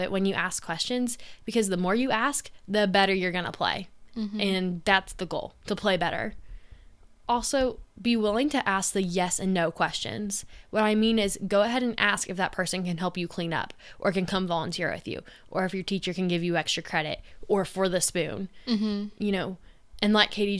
it when you ask questions because the more you ask, the better you're going to play. Mm-hmm. And that's the goal to play better. Also, be willing to ask the yes and no questions. What I mean is, go ahead and ask if that person can help you clean up, or can come volunteer with you, or if your teacher can give you extra credit, or for the spoon. Mm-hmm. You know, and like Katie